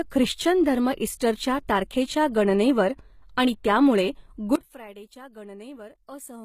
Christian धर्म इस्टरच्या तारखेच्या गणनेवर आणि त्यामुळे गुड फ्रायडेच्या गणनेवर असहमत